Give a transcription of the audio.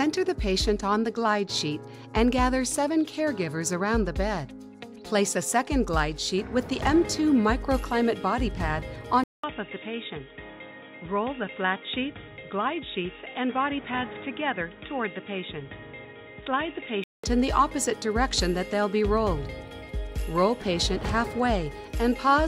Center the patient on the glide sheet and gather seven caregivers around the bed. Place a second glide sheet with the M2 microclimate body pad on top of the patient. Roll the flat sheets, glide sheets, and body pads together toward the patient. Slide the patient in the opposite direction that they'll be rolled roll patient halfway, and pause